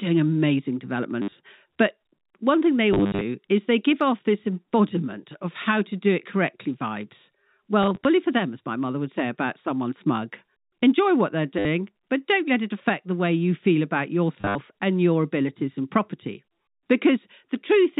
doing amazing developments. But one thing they all do is they give off this embodiment of how to do it correctly vibes. Well, bully for them, as my mother would say about someone smug. Enjoy what they're doing, but don't let it affect the way you feel about yourself and your abilities and property. Because the truth